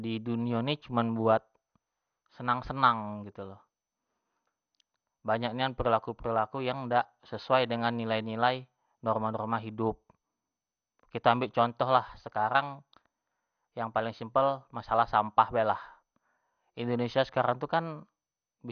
di dunia ni cuma buat senang-senang gitu lo, banyak nian perilaku-perilaku yang dak sesuai dengan nilai-nilai, norma-norma hidup, kito ambek contoh lah sekarang yang paling simpel masalah msampah bae lah. Indonesia sekarang tu kan biso